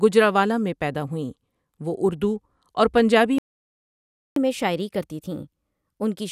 گوجرانوالہ میں پیدا ہوئیں وہ اردو اور پنجابی میں شاعری کرتی تھیں ان کی